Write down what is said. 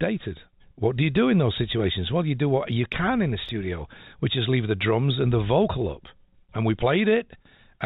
dated. What do you do in those situations? Well, you do what you can in the studio, which is leave the drums and the vocal up. And we played it,